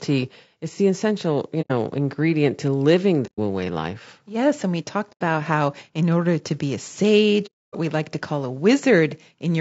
T is the essential, you know, ingredient to living Wu Wei life. Yes, and we talked about how in order to be a sage we like to call a wizard in your